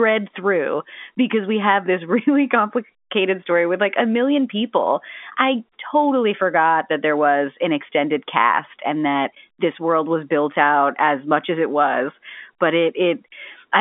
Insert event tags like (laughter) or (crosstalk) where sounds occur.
thread through because we have this (laughs) really complicated complicated story with like a million people. I totally forgot that there was an extended cast and that this world was built out as much as it was. But it, it, I